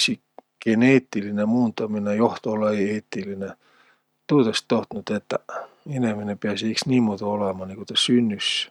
geneetiline muundaminõ joht olõ-õi eetiline. Tuud es tohtnuq tetäq. Inemine piäsiq iks niimuudu olõma, nigu tä sünnüs,